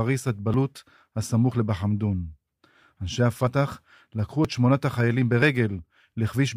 עריסת בלוט הסמוך לבחמדון. אנשי הפת"ח לקחו את שמונת החיילים ברגל, לכביש